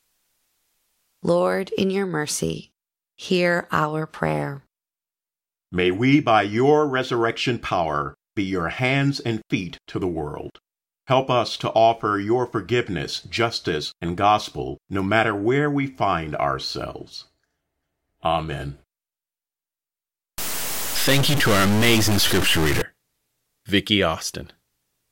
Lord, in your mercy, hear our prayer. May we, by your resurrection power, be your hands and feet to the world. Help us to offer your forgiveness, justice, and gospel no matter where we find ourselves. Amen. Thank you to our amazing scripture reader, Vicki Austin.